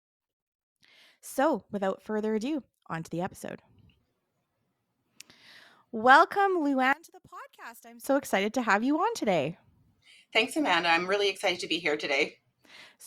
So, without further ado, on to the episode. Welcome, Luanne, to the podcast. I'm so excited to have you on today. Thanks, Amanda. I'm really excited to be here today. So